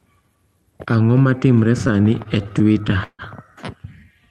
ang'o matimre sani e twita